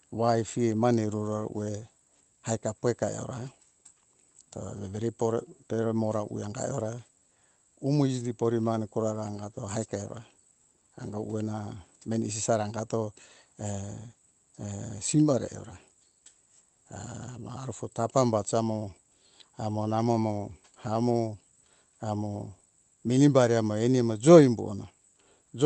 waifi mane roro uwe aika poika eora dedepora teremora uwengai or umo iji poremana korara angato aikeora anga uwena meni sarangato simo eora a ma arufo tapam batamo amo namomo amo minimbai anima jo embora